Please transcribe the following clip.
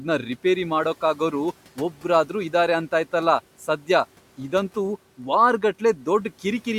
ಅದ್ನ ರಿಪೇರಿ ಮಾಡಕ್ಕಾಗೋರು ಒಬ್ರಾದ್ರೂ ಇದಾರೆ ಅಂತಾಯ್ತಲ ಸದ್ಯ, ಇದಂತೂ ವಾರ್ಗಟ್ಲೆ ದೊಡ್ಡ್ ಕಿರಿಕಿರಿ